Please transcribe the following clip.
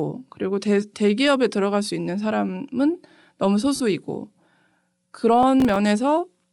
그리고 대, 대기업에 들어갈 수 있는 사람은 너무 소수이고 그런 면에서